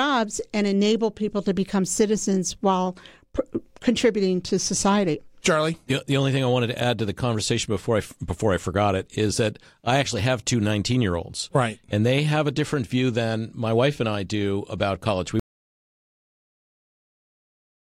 jobs and enable people to become citizens while pr- contributing to society. Charlie, the, the, only thing I wanted to add to the conversation before I before I forgot it is that I actually have two 19 year olds, right? And they have a different view than my wife and I do about college. We